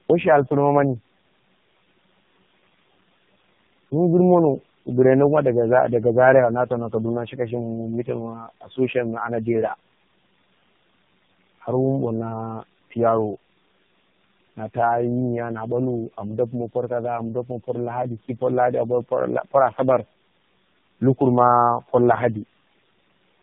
Woshe al pirma maniu, wu gir mono, wu girene daga zaria na tana kaduna, shaka shimi wun meeting ma association ma ana dera. Har wun bonna pro. Na ta yi miya na balwu am dapma por kaza, am dapma por lahadi, por asabar nikurma por lahadi.